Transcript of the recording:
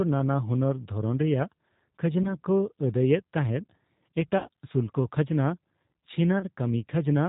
ᱱᱟᱱᱟ ᱦᱩᱱᱟᱹᱨ ᱫᱷᱚᱨᱚᱱ ᱨᱮᱭᱟᱜ ᱠᱷᱟᱡᱱᱟ ᱠᱚ ᱟᱹᱫᱟᱹᱭ ᱮᱫ ᱛᱟᱦᱮᱸᱫᱼᱮᱴᱟᱜᱥᱩᱞᱠᱚ ᱠᱷᱟᱡᱱᱟ, ᱪᱷᱤᱱᱟᱹᱨ ᱠᱟᱹᱢᱤ ᱠᱷᱟᱡᱱᱟ,